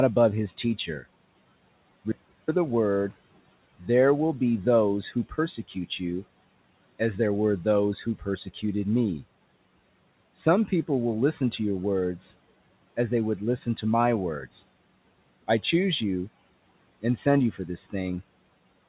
above his teacher. the word, there will be those who persecute you, as there were those who persecuted me. Some people will listen to your words as they would listen to my words. I choose you and send you for this thing,